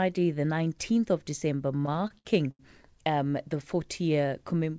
Friday, the 19th of December, marking um, the 40 year commem-